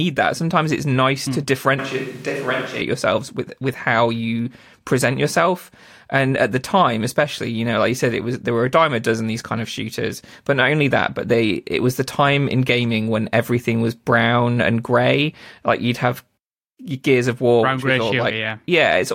need that. Sometimes it's nice mm. to hmm. differentiate differentiate yourselves with with how you present yourself. And at the time, especially, you know, like you said, it was there were a dime a dozen these kind of shooters. But not only that, but they it was the time in gaming when everything was brown and grey. Like you'd have Gears of War, like, yeah, yeah, it's